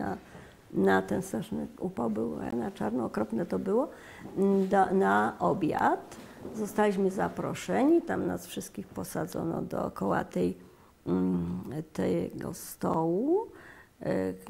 na, na ten straszny upał, był, na czarno, okropne to było, mm, do, na obiad. Zostaliśmy zaproszeni, tam nas wszystkich posadzono dookoła tej, mm, tego stołu. Y,